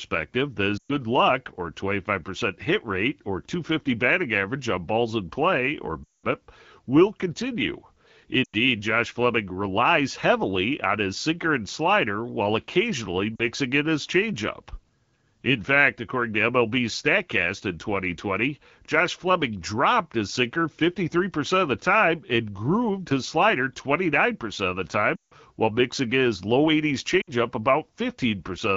perspective that his good luck, or 25% hit rate, or 250 batting average on balls in play, or BABIP, will continue. Indeed, Josh Fleming relies heavily on his sinker and slider while occasionally mixing in his changeup. In fact, according to MLB's StatCast in 2020, Josh Fleming dropped his sinker 53% of the time and grooved his slider 29% of the time, while mixing his low 80s changeup about 15% of